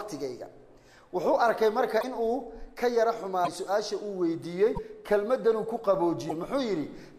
waktigayga wuxuu arkay marka inuu ka yaro xumaaday su-aasha uu weydiiyey kelmaddanuu ku qaboojiyey muxuu yidhi